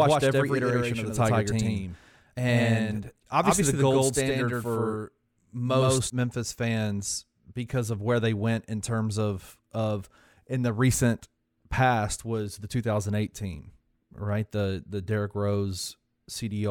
watched every iteration of the Tiger team, and obviously the gold standard for most Memphis fans because of where they went in terms of of in the recent past was the 2008 team, right? The the Derrick Rose, CDR,